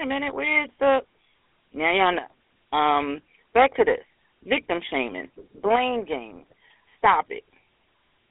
a minute, where's the now y'all know. Um, back to this. Victim shaming, blame game. Stop it.